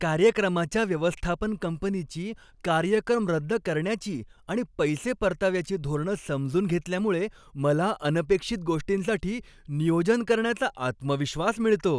कार्यक्रमाच्या व्यवस्थापन कंपनीची कार्यक्रम रद्द करण्याची आणि पैसे परताव्याची धोरणं समजून घेतल्यामुळे मला अनपेक्षित गोष्टींसाठी नियोजन करण्याचा आत्मविश्वास मिळतो.